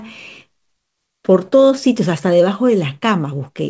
por todos sitios, hasta debajo de las camas busqué